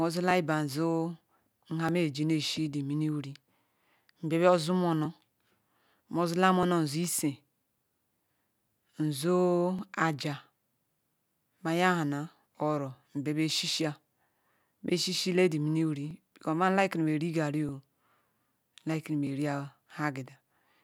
moh zula ibu nzu nha meneji shi mini wuri nbia hozu mmoh moh zula monoh izu ise nzu ajah ma nyia-hala oro nbia beh shishi-a me shishi the Mimi wuri koma like ori garri ntuke rim yaguda